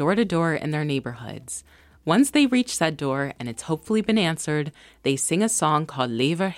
door to door in their neighborhoods. Once they reach that door and it's hopefully been answered, they sing a song called "Leva